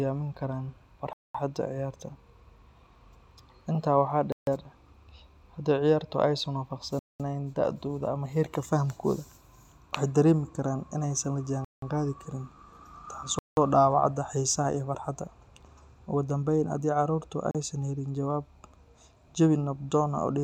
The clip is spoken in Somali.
curyaamin karaan farxadda ciyaarta. Intaa waxaa dheer, haddii ciyaartu aysan waafaqsanayn da’dooda ama heerka fahamkooda, waxay dareemi karaan inaysan la jaanqaadi karin taasoo dhaawacda xiisaha iyo farxadda. Ugu dambayn, haddii caruurtu aysan helin jawi nabdoon oo